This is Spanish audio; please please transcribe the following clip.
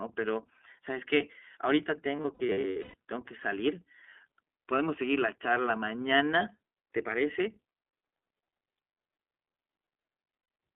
¿no? Pero, ¿sabes qué? Ahorita tengo que, tengo que salir. Podemos seguir la charla mañana, ¿te parece?